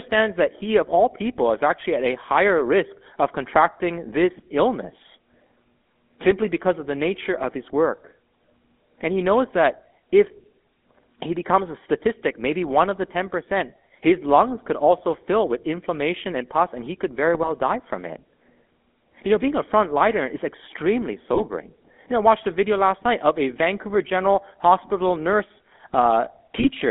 understands that he, of all people, is actually at a higher risk of contracting this illness simply because of the nature of his work. And he knows that if he becomes a statistic, maybe one of the 10%, his lungs could also fill with inflammation and pus, and he could very well die from it. You know, being a frontliner is extremely sobering. You know, I watched a video last night of a Vancouver General Hospital nurse uh, teacher